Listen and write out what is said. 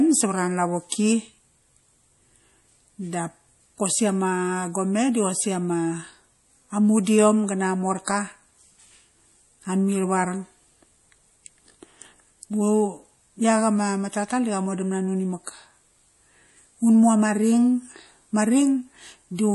savaran lavoki. Dap qosi ama gome di qosi ama amudiom qana morka, an mir va rang. yak ama talatal di qa modamna nun, imak. Un mu ama ring, ma ring di